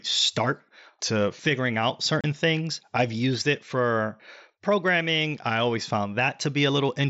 start to figuring out certain things. I've used it for programming. I always found that to be a little